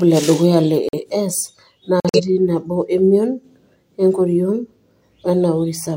ledukuya le AS na ketii naboo emion enkoriong wenauri